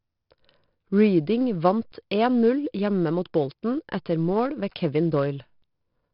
Reading vant 1-0 hjemme mot Bolton etter mål ved Kevin Doyle.